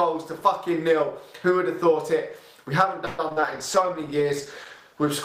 goals to fucking nil. Who would have thought it? We haven't done that in so many years. We've